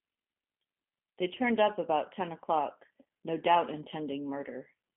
They turned up about ten o'clock, no doubt intending murder.